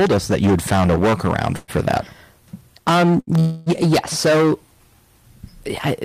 us that you had found a workaround for that um y- yes so I,